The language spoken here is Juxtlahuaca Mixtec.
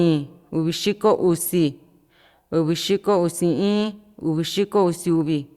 íín uvi xiko usi uvi xiko usi in uvi xiko usi uvi